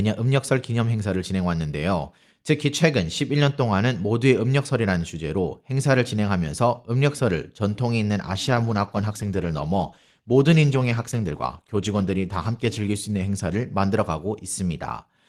매년 음력설 기념 행사를 진행왔는데요. 특히 최근 11년 동안은 모두의 음력설이라는 주제로 행사를 진행하면서 음력설을 전통이 있는 아시아 문화권 학생들을 넘어 모든 인종의 학생들과 교직원들이 다 함께 즐길 수 있는 행사를 만들어가고 있습니다.